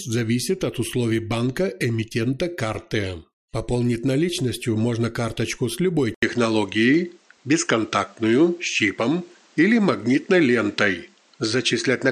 зависят от условий банка эмитента карты. Пополнить наличностью можно карточку с любой технологией, бесконтактную, с чипом или магнитной лентой – Зачислять на